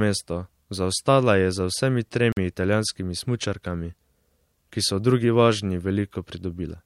mesto, zaostala je za vsemi tremi italijanskimi smučarkami, ki so v drugi vožnji veliko pridobile.